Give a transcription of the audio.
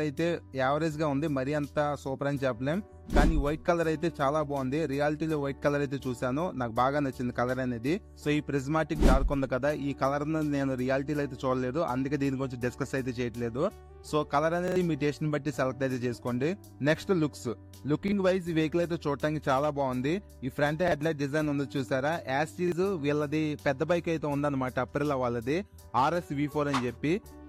అయితే యావరేజ్గా ఉంది మరీ అంత సూపర్ అని చెప్పలేం కానీ వైట్ కలర్ అయితే చాలా బాగుంది రియాలిటీలో వైట్ కలర్ అయితే చూశాను నాకు బాగా నచ్చింది కలర్ అనేది సో ఈ ప్రిజ్మాటిక్ డార్క్ ఉంది కదా ఈ కలర్ నేను రియాలిటీలో అయితే చూడలేదు అందుకే దీని గురించి డిస్కస్ అయితే చేయట్లేదు సో కలర్ అనేది మీ టేస్ట్ని బట్టి సెలెక్ట్ అయితే చేసుకోండి నెక్స్ట్ లుక్స్ లుకింగ్ వైజ్ ఈ వెహికల్ అయితే చూడటానికి చాలా బాగుంది ఈ ఫ్రంట్ హెడ్లైట్ డిజైన్ ఉంది చూసారా యాస్టీజ్ వీళ్ళది పెద్ద బైక్ అయితే ఉందన్నమాట అప్రిల్ వాళ్ళది ఆర్ఎస్ వి ఫోర్ అని చెప్పి